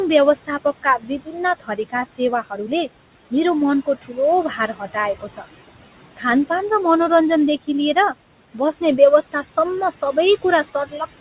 व्यवस्थापकका विभिन्न थरिका सेवाहरूले मेरो मनको ठुलो भार हटाएको छ, खानपान र मनोरञ्जनदेखि लिएर बस्ने व्यवस्थासम्म सबै कुरा सर्लक्क